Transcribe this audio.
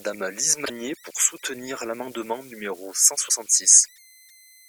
Madame Lise Magnier, pour soutenir l’amendement numéro cent soixante-six.